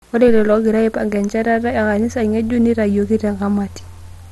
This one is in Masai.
Ore lelo oogira aipinga enchetata e kanisa ng'ejuk neitayioki tekamati